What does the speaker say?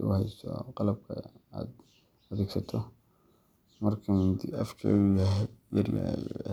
u hayso qalabka aad adeegsato. Marka mindi afkeedu yaryahay,